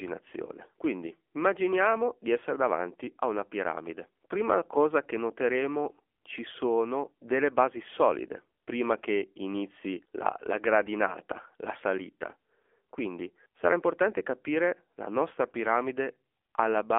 immaginazione. Quindi immaginiamo di essere davanti a una piramide. Prima cosa che noteremo ci sono delle basi solide prima che inizi la, la gradinata, la salita. Quindi sarà importante capire la nostra piramide alla